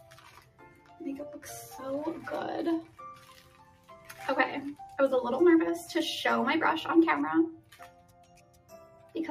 makeup look so good. Okay, I was a little nervous to show my brush on camera because